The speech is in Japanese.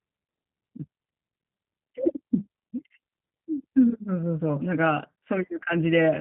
そうそうそう、なんかそういう感じで、